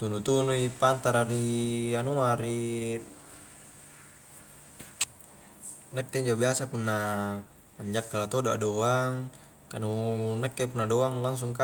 tunu-tunu i pantara ri anua ri nakke injo biasa punna anjakkala todo a doang ka nu nakke punna doang langsung kale